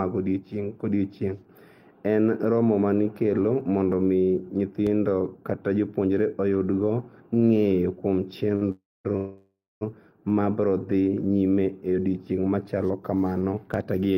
godiocheng' kodiochieng'.En romo manikelo mondo omii nyithindo kata jopuonjre oyudgo ng'eyo kuom chenro mabrodhi nyime e odiochieng' machalo kamano kata gi